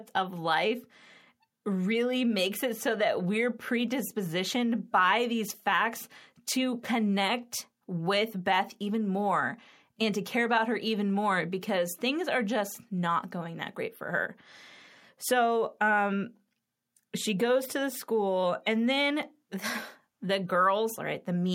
of life really makes it so that we're predispositioned by these facts to connect with Beth even more and to care about her even more because things are just not going that great for her. So, um, she goes to the school, and then the girls, all right, the mean